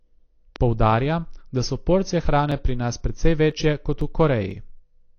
Poudarja, da so porcije hrane pri nas precej večje kot v Koreji.